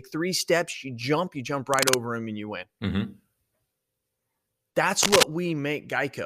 3 steps, you jump, you jump right over him and you win." Mm-hmm. That's what we make Geico.